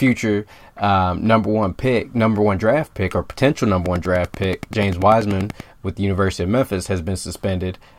future um, number one pick, number one draft pick, or potential number one draft pick, James Wiseman with the University of Memphis has been suspended.